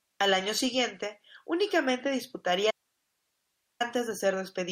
Al año siguiente únicamente disputaría antes de ser despedido.